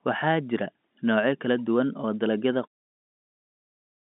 Waxaa jira noocyo kala duwan oo dalagyada khudradda ah.